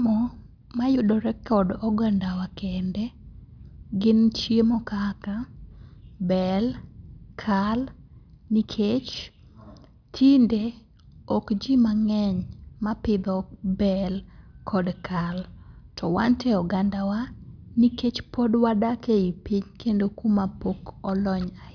mayudore kod ogandawa kende gin chiemo kaka bel, kal nikech tinde okji mang'eny mapidho bel kod kal to wanto e ogandawa nikech pod wadak e i piny kendo kumapok olony